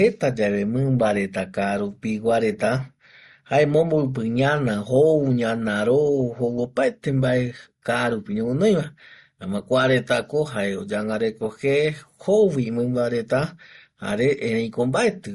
jeta yave mimba reta kaa rupi gua reta jaema omboipi ñana jou ñana rou jou opaete mbae kaa rupi ñogunoiva jaema kuareta ko oyangareko je jou vi mimba reta erei mbaeti